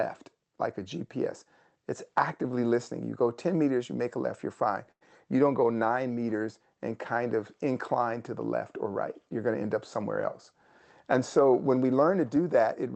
left, like a GPS, it's actively listening. You go 10 meters, you make a left, you're fine. You don't go nine meters and kind of incline to the left or right. You're going to end up somewhere else. And so when we learn to do that, it